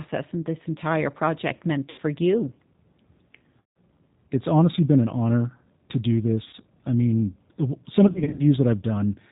process and this entire project meant for you? It's honestly been an honor to do this. I mean, some of the interviews that I've done,